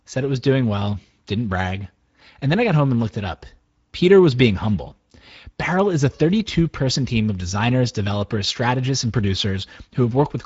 Said it was doing well, didn't brag. And then I got home and looked it up. Peter was being humble. Barrel is a 32 person team of designers, developers, strategists, and producers who have worked with